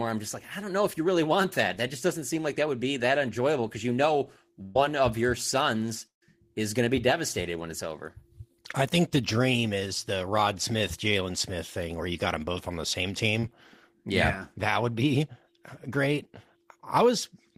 more I'm just like, I don't know if you really want that. That just doesn't seem like that would be that enjoyable because you know one of your sons is going to be devastated when it's over. I think the dream is the Rod Smith, Jalen Smith thing where you got them both on the same team. Yeah. yeah. That would be great. I was